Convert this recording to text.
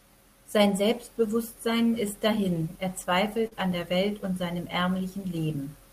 Sein Selbstbewusstsein ist dahin, er verzweifelt an der Welt und an seinem ärmlichen Leben.